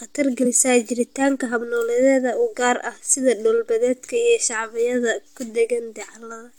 khatar gelisaa jiritaanka hab-nololeedyo u gaar ah, sida dhul-badeedka shacbiyadda iyo degaannada dacallada.